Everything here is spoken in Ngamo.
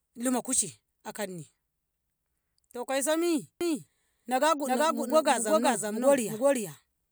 luma kushi akanni to kaiso mi nagagu mugo ga zamno mugo Riya